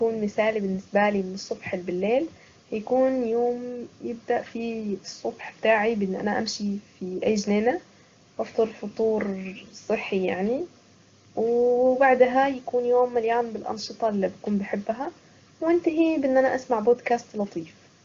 يكون مثالي بالنسبة لي من الصبح لبليل يكون يوم يبدأ فيه الصبح بتاعي بأن انا امشي في اي جنينة وافطر فطور صحي يعني وبعدها يكون يوم مليان بالانشطة اللي بكون بحبها وينتهي بان انا اسمع بودكاست لطيف.